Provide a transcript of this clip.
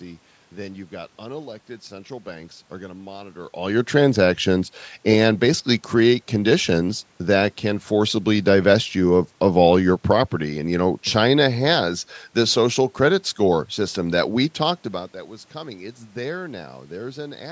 then you've got unelected central banks are going to monitor all your transactions and basically create conditions that can forcibly divest you of of all your property. And you know, China has the social credit score system that we talked about that was coming. It's there now. There's an